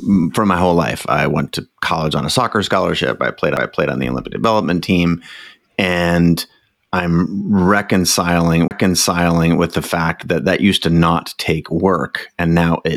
For my whole life, I went to college on a soccer scholarship. I played on the Olympic development team, and I'm reconciling with the fact that that used to not take work, and now it